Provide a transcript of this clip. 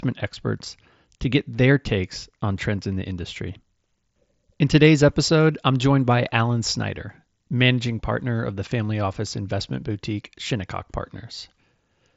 experts to get their takes on trends in the industry. In today's episode, I'm joined by Alan Snyder, managing partner of the family office investment boutique Shinnecock Partners.